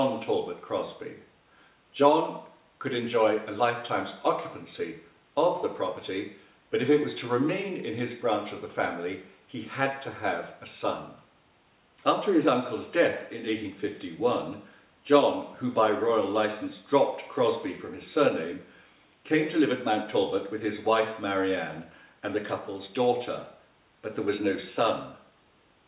Talbot Crosby. John could enjoy a lifetime's occupancy of the property, but if it was to remain in his branch of the family, he had to have a son. After his uncle's death in 1851, John, who by royal license dropped Crosby from his surname, came to live at Mount Talbot with his wife Marianne and the couple's daughter, but there was no son.